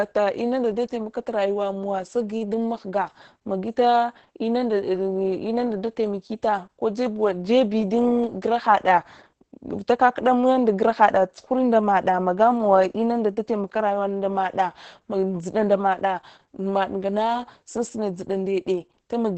magata inunda dai dataimok turayuwamow segi dun mohga magita inunda inunda dataimakita kojebi dun guraghaɗa vitakakda mowa nda guraghade tsuhure nda mada magamowa inunda da taimok rayuwada ndamaɗa njide ndamada madnana sunsuni njida ndede ta magi